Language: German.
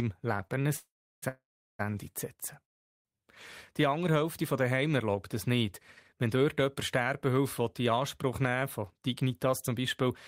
Leben ein Ende zu setzen. Die andere Hälfte der Heimen erlaubt es nicht. Wenn dort jemand Sterbehilfe in Anspruch nehmen von Dignitas zum Beispiel,